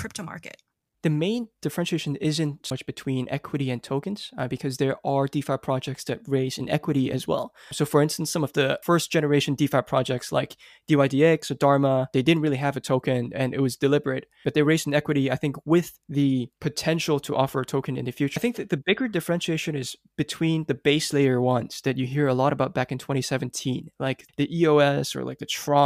crypto market? the main differentiation isn't so much between equity and tokens uh, because there are DeFi projects that raise in equity as well. So, for instance, some of the first generation DeFi projects like DYDX or Dharma, they didn't really have a token and it was deliberate, but they raised in equity, I think, with the potential to offer a token in the future. think that the bigger differentiation is between the base layer ones that you hear a lot about back in 2017, like the EOS or like the Tron,